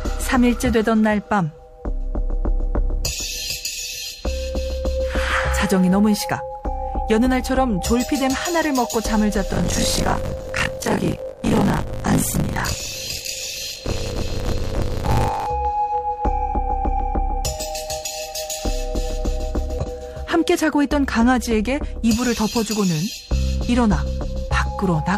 3일째 되던 날 밤. 자정이 넘은 시각. 여느 날처럼 졸피뎀 하나를 먹고 잠을 잤던 주 씨가 갑자기 일어나 앉습니다. 함께 자고 있던 강아지에게 이불을 덮어주고는 일어나 밖으로